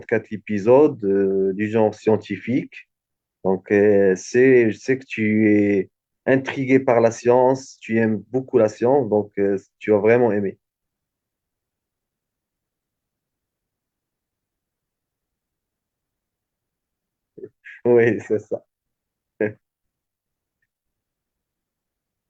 24 épisodes, euh, du genre scientifique. Donc, euh, c'est, je sais que tu es intrigué par la science, tu aimes beaucoup la science, donc euh, tu as vraiment aimé. Oui, c'est ça.